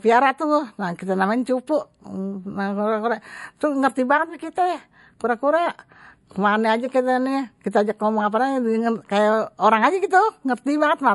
piara tuh. Nah, kite namain cupu. Tu ngerti banget nih kite. Kura-kura. Kemana aja kite nih. Kite aja ngomong kayak orang aja gtu. Ngerti banget. Mata